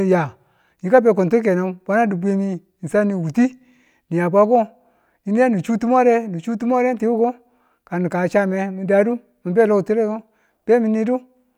ya. Miyika bekuntin kenan ko bwana di̱ bwiyemiye ng sani butiye niya bwako yinu yanu shutimu ware ni chutimu ware tiwuko kanika cham me nidadu nibe lo ki̱tulekin be mi nidu